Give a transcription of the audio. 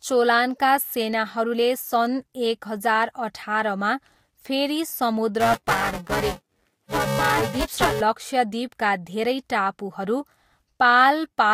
चोलानका सेनाहरूले सन् एक हजार अठारमा फेरि समुद्र पार गरे र माल्दिभ्स र लक्षद्वीपका धेरै टापुहरू पाल